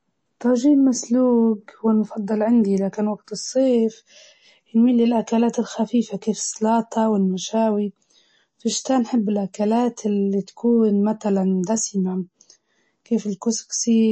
اتحب المكرونة المبكبكة، لا لا ما يختلفش ذوقي عن أوقات ثانية، بس في الشتاء بحب الأكلات التقيلة والدافية زي